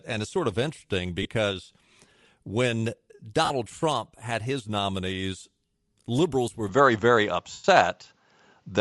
and it's sort of interesting because when Donald Trump had his nominees, liberals were very, very upset